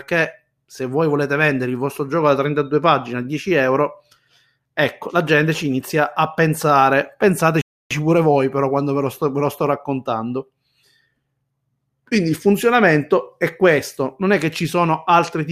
perché se voi volete vendere il vostro gioco da 32 pagine a 10 euro, ecco, la gente ci inizia a pensare. Pensateci pure voi, però, quando ve lo sto, ve lo sto raccontando. Quindi il funzionamento è questo, non è che ci sono altri